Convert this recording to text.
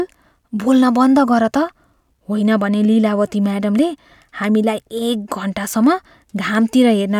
बोल्न बन्द गर त, होइन भने लिलावती म्याडमले हामीलाई एक घन्टासम्म घामतिर हेर्न